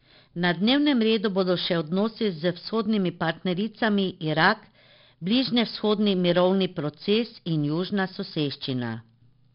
Na dnevnem redu bodo še odnosi z vzhodnimi partnericami, Irak, bližnjevzhodni mirovni proces in južna soseščina.